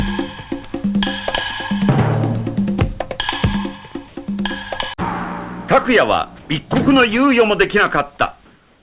拓哉は一刻の猶予もできなかった